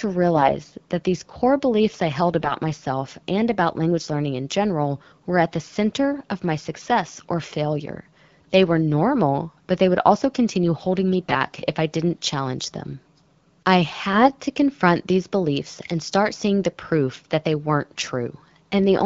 to realize that these core beliefs I held about myself and about language learning in general were at the center of my success or failure. They were normal, but they would also continue holding me back if I didn't challenge them. I had to confront these beliefs and start seeing the proof that they weren't true. And the